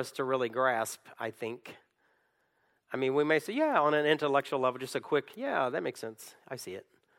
us to really grasp, I think. I mean, we may say, yeah, on an intellectual level, just a quick, yeah, that makes sense. I see it.